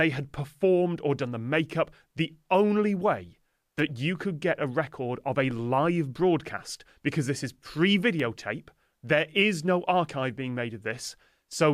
they had performed or done the makeup. The only way that you could get a record of a live broadcast, because this is pre videotape, there is no archive being made of this. So